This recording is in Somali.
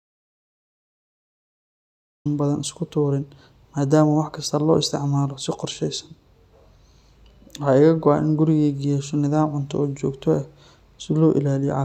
badan iska tuurin maadaama wax kasta loo isticmaalo si qorshaysan. Waxaa iga go’an in gurigaygu yeesho nidaam cunto oo joogto ah si loo ilaaliyo